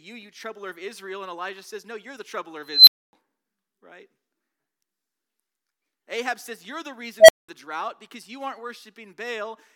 you, you troubler of Israel? And Elijah says, No, you're the troubler of right? Ahab says, You're the reason the drought because you aren't worshiping Baal.